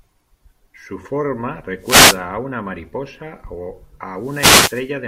Su forma recuerda a una mariposa o a una estrella de